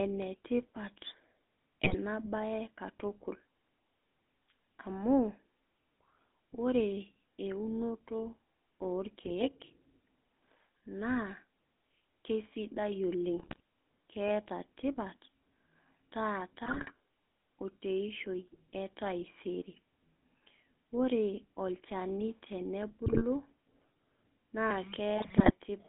ene tipat ena bae katukul, amu oree eunoto orkeeke, kisidai oleng. keeta tipat, taata oteshoi etaisere. ore olchani tenebulu naakeeta tioat